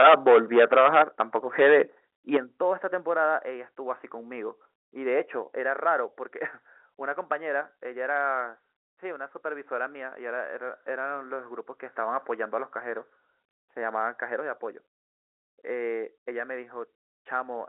volví a trabajar, tampoco quedé. Y en toda esta temporada ella estuvo así conmigo. Y de hecho, era raro porque una compañera, ella era, sí, una supervisora mía, y era, era- eran los grupos que estaban apoyando a los cajeros. Se llamaban cajeros de apoyo eh, ella me dijo, chamo,